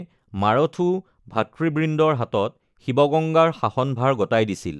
মাৰুথু ভাতৃবৃন্দৰ হাতত শিবগঙ্গাৰ শাসনভাৰ গতাই দিছিল।